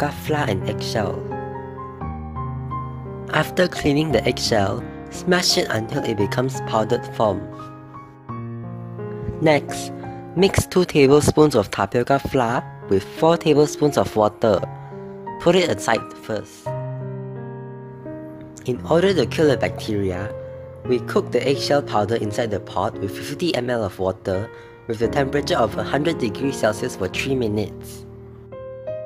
flour and eggshell. After cleaning the eggshell, smash it until it becomes powdered form. Next, mix 2 tablespoons of tapioca flour with 4 tablespoons of water. Put it aside first. In order to kill the bacteria, we cook the eggshell powder inside the pot with 50 ml of water with a temperature of 100 degrees Celsius for 3 minutes.